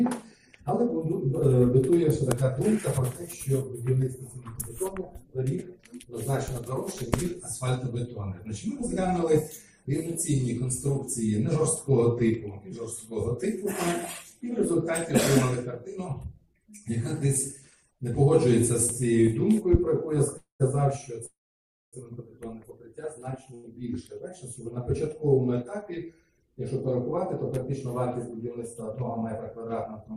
Але е, битує ще така думка про те, що будівництво цементобетону доріг значно дорожче, ніж асфальтобетонних. Значить, Ми розглянули різноцінні конструкції не жорсткого типу і жорсткого типу, і в результаті отримали картину, яка десь не погоджується з цією думкою, про яку я сказав, що цементобетонне покриття значно більше. Бачите, на початковому етапі, якщо порахувати, то практично вартість будівництва одного метра квадратного